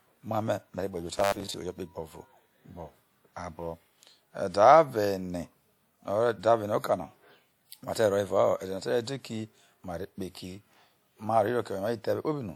omame̱ me̱re̱ gbe jo̱ otafe rite igho̱jo̱ ikpegbo̱vo̱ gbe abo̱ e̱de̱ avo ene, no̱ o̱rro̱ e̱de̱ avo̱ ene oka na mate̱ vro̱ evao, e̱de̱ yena te̱ rro edeki, ma re kpoho̱ ejo ma je̱ reore iriọke o jẹ the e̱be̱ kpobi no